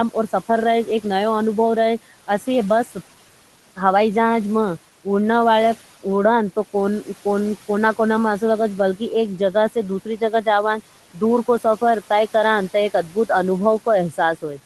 लगत, बल्कि एक जगा से दूसरी जगा जावान, दूर को सफर तय करन, ताय एक अद्भुत अनुभव को एहसास होईज।